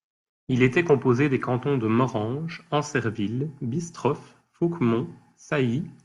Il était composé des cantons de Morhange, Ancerville, Bistroff, Fauquemont, Sailly,